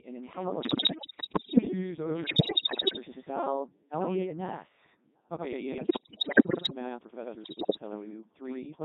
in television, you can use those remaining letters to spell Eliot Ness. Okay, Ian. As most math professors will tell you, 3